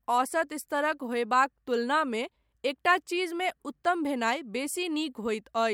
औसत स्तरक होयबाक तुलनामे एकटा चीजमे उत्तम भेनाय बेसी नीक होइत अछि।